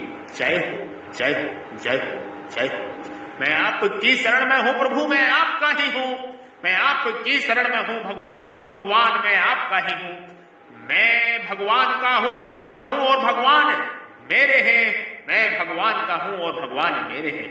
जय हो जय हो जय हो जय हो मैं आपकी शरण में हूं प्रभु मैं आपका ही हूं मैं आपकी शरण में हूं भगवान मैं आपका ही हूं मैं भगवान का हूं और भगवान मेरे हैं मैं भगवान का हूं और भगवान मेरे हैं